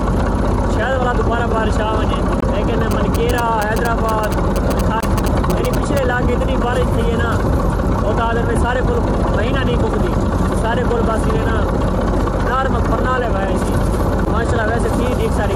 शहर वाला दोबारा बारिश आ वे लेकिन मनकेरा हैदराबाद यानी पिछले इलाके इतनी बारिश थी है ना तो आदर में सारे को महीना नहीं पुकती सारे को बस ये ना नार मखनाल ले भाई जी माशा वैसे ठीक ठीक सारी